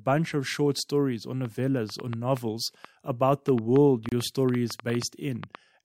bunch of short stories or novellas or novels about the world your story is based in